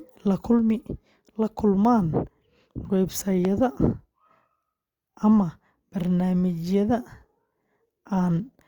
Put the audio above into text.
la kulmaan website-yada ama barnaamijyada aan